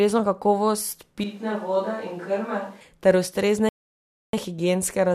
ustrezno kakovost pitne vode in krme ter ustrezne higienske